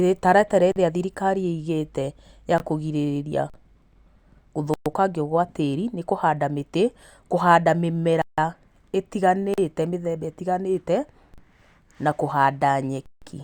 Mĩtaratara ĩrĩa thirikari ĩigĩte ya kũgirĩrĩria gũthũkangio gwa tĩĩri nĩ kũhanda mĩtĩ, kũhanda mĩmera ĩtiganĩte, mĩthemba ĩtiganĩte na kũhanda nyeki.